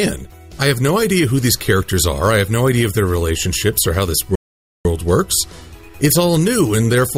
fan. I have no idea who these characters are. I have no idea of their relationships or how this world works. It's all new, and therefore